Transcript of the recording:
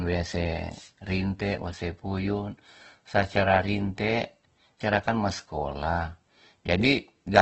wean se rinte wo se puyun sa sera rinte sera kan ma skola jadi